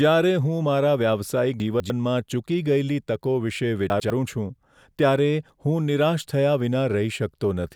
જ્યારે હું મારા વ્યાવસાયિક જીવનમાં ચૂકી ગયેલી તકો વિશે વિચારું છું ત્યારે હું નિરાશ થયા વિના રહી શકતો નથી.